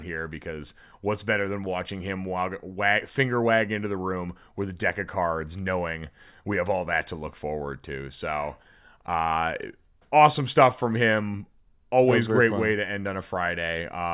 here because what's better than watching him wag, wag, finger wag into the room with a deck of cards knowing we have all that to look forward to. So, uh, awesome stuff from him. Always great fun. way to end on a Friday.